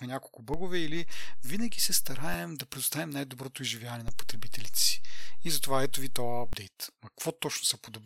няколко бъгове или винаги се стараем да предоставим най-доброто изживяване на потребителите си. И затова ето ви този апдейт. А какво точно са подобрили,